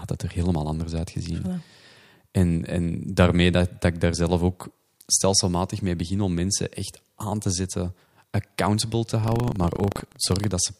had het er helemaal anders uitgezien. En, en daarmee dat, dat ik daar zelf ook stelselmatig mee begin om mensen echt aan te zetten, accountable te houden, maar ook zorgen dat ze